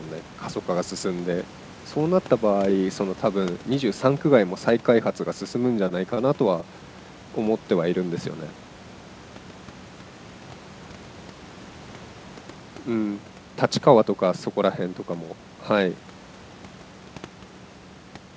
んね。過疎化が進んで。そうなった場合、その多分23区外も再開発が進むんじゃないかなとは思ってはいるんですよね。うん。立川とかそこら辺とかも。はい。